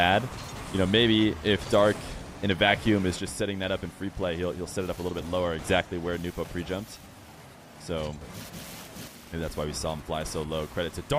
bad. You know, maybe if Dark in a vacuum is just setting that up in free play, he'll, he'll set it up a little bit lower, exactly where Nwpo pre-jumped. So maybe that's why we saw him fly so low. Credit to